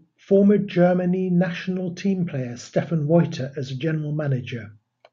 former Germany national team player Stefan Reuter as a general manager.